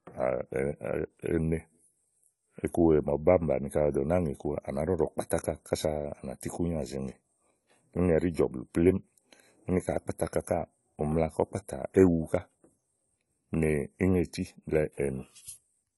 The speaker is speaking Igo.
èé ne iku wèe màa ɔwɔ ɖò nàáa bàni kaɖi ò dò nàáa ŋè iku à nàá ɖɔɖɔ̀ kpàtà ákà kása à nà tú ikúnyà zèeŋè úni ɛɖí jɔ̀ blù plémú. úni ka àá kpatà áka káà ù mla kɔ̀ kpatà éwu ká nì íŋètí blɛ̀ɛ ènù.